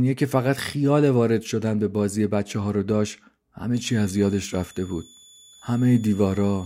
که فقط خیال وارد شدن به بازی بچه ها رو داشت همه چی از یادش رفته بود همه دیوارا